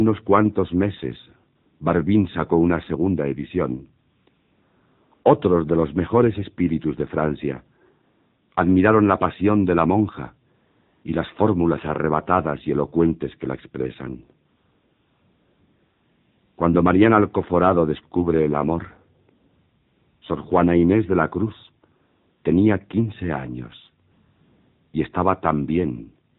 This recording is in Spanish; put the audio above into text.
unos cuantos meses Barbín sacó una segunda edición, otros de los mejores espíritus de Francia admiraron la pasión de la monja y las fórmulas arrebatadas y elocuentes que la expresan. Cuando Mariana Alcoforado descubre el amor, Sor Juana Inés de la Cruz tenía 15 años y estaba tan bien